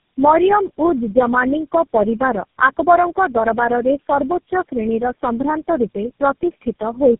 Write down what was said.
ମରିୟମ୍‌ ଉଜ୍ ଜମାନୀଙ୍କ ପରିବାର ଆକବରଙ୍କ ଦରବାରରେ ସର୍ବୋଚ୍ଚ ଶ୍ରେଣୀର ସମ୍ଭ୍ରାନ୍ତ ରୂପେ ପ୍ରତିଷ୍ଠିତ